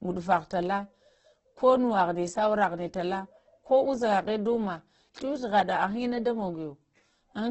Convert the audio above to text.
guɗufahalə, ko nuwəghinə sawəra ghini talə, ko uzəngahaɗa ɗa wumma ghluwituhəɗa əhə ənə da muguyo